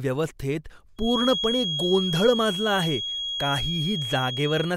व्यवस्थेत पूर्णपणे गोंधळ माजला आहे. काहीही जागेवर